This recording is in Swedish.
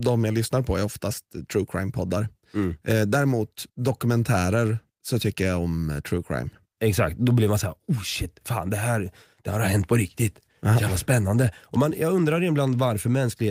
de jag lyssnar på är oftast true crime-poddar. Mm. Eh, däremot dokumentärer så tycker jag om eh, true crime. Exakt, då blir man såhär, oh shit, fan det här, det här har hänt på riktigt. Aha. Jävla spännande. Och man, jag undrar ibland varför mänskligheten